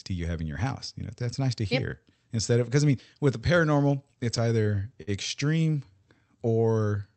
you have in your house. You know, that's nice to hear. Yep. Instead of because I mean, with the paranormal, it's either extreme or